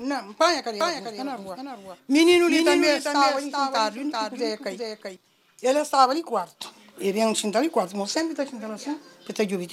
Não, pai, a cadeira está na rua. Menino ali também estava ali sentado, o único que é cair. Ele estava ali quarto. Ele vinha sentado ali quarto, mas sempre está sentado assim, para a tá